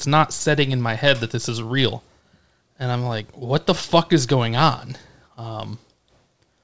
not setting in my head that this is real, and I'm like, what the fuck is going on? Um,